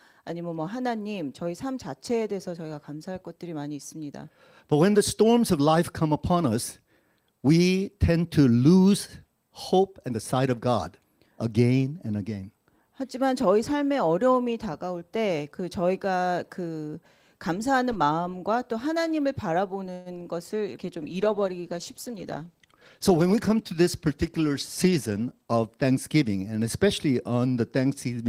아니면 뭐 하나님 저희 삶 자체에 대해서 저희가 감사할 것들이 많이 있습니다. But when the storms of life come upon us, we tend to lose hope and the sight of God again and again. 하지만 저희 삶의 어려움이 다가올 때 그 저희가 그 감사하는 마음과 또 하나님을 바라보는 것을 이렇게 좀 잃어버리기가 쉽습니다. So when we come to this particular season of Thanksgiving, and especially on the Thanksgiving